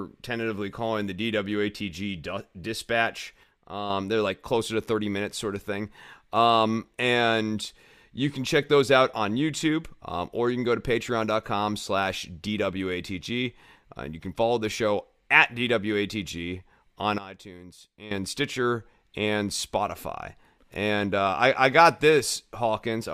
tentatively calling the DWATG Dispatch. Um, they're like closer to 30 minutes, sort of thing. Um, and you can check those out on YouTube, um, or you can go to patreon.com slash DWATG. Uh, you can follow the show at DWATG on iTunes and Stitcher and Spotify. And uh, I, I got this, Hawkins. I